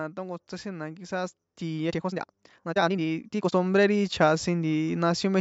tónkotse sin na quizás tie tjejó sin ntaha na táha ri nti ti costubre ri chjasin ntihi nación